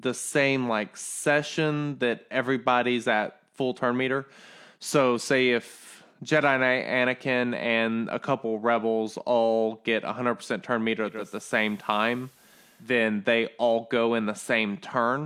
same like session that everybody's at full turn meter. So say if Jedi Knight Anakin and a couple rebels all get 100% turn meter at the same time, then they all go in the same turn.